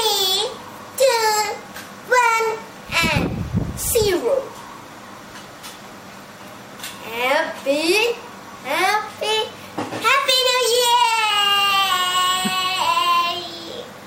hero. Happy, happy, happy new year!